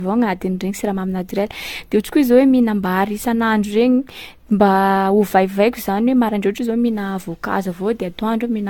avao agnatin’regny, siramamy naturel. De ohatry koa zao hoe mihinam-bary isan’andro regny, mba ovaivaiko zany hoe maraindray ohatra hoe zao mihina voankazo avao de atoandro